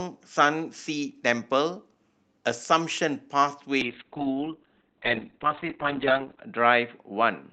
San See Temple Assumption Pathway School and Pasir Panjang Drive One